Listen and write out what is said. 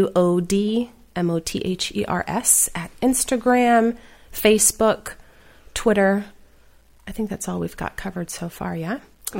O D M O T H E R S, at Instagram, Facebook, Twitter. I think that's all we've got covered so far, yeah?